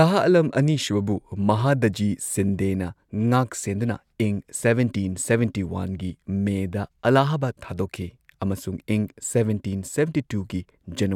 ꯁꯍꯥꯍ ꯑꯂꯝ ꯑꯅꯤ ꯁꯨꯕꯕꯨ ꯃꯍꯥꯗꯥꯖꯤ ꯁꯤꯟꯗꯦꯅ ꯉꯥꯛ ꯁꯦꯟꯗꯨꯅ ꯏꯪ ꯁꯕꯦꯟꯇꯤꯟ ꯁꯕꯦꯟꯇꯤ ꯋꯥꯟꯒꯤ ꯃꯦꯗ ꯑꯜꯂꯥꯍꯥꯕꯥꯗ ꯊꯥꯗꯣꯛꯈꯤ ꯑꯃꯁꯨꯡ ꯏꯪ ꯁꯕꯦꯟꯇꯤꯟ ꯁꯕꯦꯟꯇꯤ ꯇꯨꯒꯤ